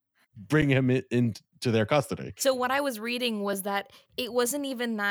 bring him into in their custody. So what I was reading was that it wasn't even that